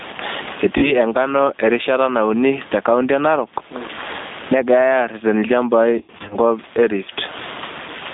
Etii enkano erishata nauni te kaunti e narok, negirai aareten ilchamabai te kop kop e Rift